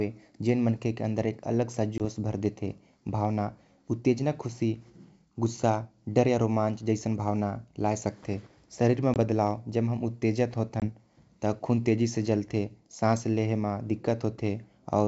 सबकर अंदर अलग सा जोश भर देथे। शरीर म बदलाव आथे। खून तेजी से बहे लागथे।